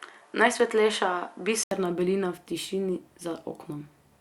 Najsvetlejša, biserna belina v tišini za oknom.